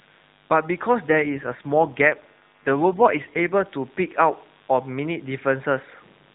but because there is a small gap the robot is able to pick up on minute differences